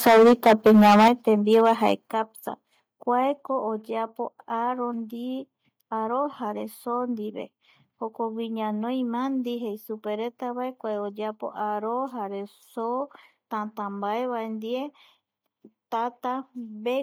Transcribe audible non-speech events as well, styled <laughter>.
Sauditape ñavae tembiu <noise> jae capsa, kuako oyeapo aro, aró jare só ndive jokogui ñanoi mandi jei supereta kuako oyeapo aró jare so tätä mbaeva ndie tata mbegue